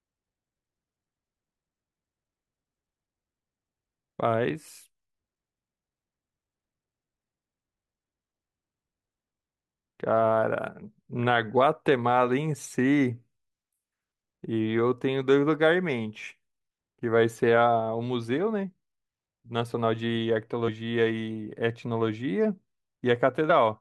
Mas, cara, na Guatemala em si, e eu tenho dois lugares em mente, que vai ser a, o Museu, né? Nacional de Arqueologia e Etnologia e a Catedral.